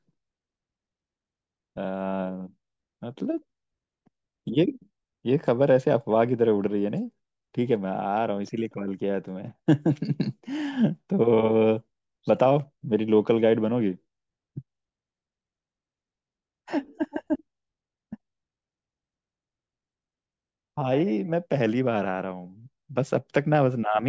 आ, मतलब ये ये खबर ऐसे अफवाह की तरह उड़ रही है नहीं ठीक है मैं आ रहा हूँ इसीलिए कॉल किया है तुम्हें तो बताओ मेरी लोकल गाइड बनोगी भाई मैं पहली बार आ रहा हूँ बस अब तक ना बस नाम